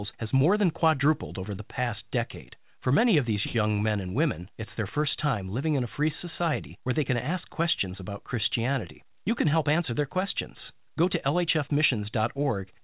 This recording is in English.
has more than quadrupled over the past decade. For many of these young men and women, it's their first time living in a free society where they can ask questions about Christianity. You can help answer their questions. Go to lhfmissions.org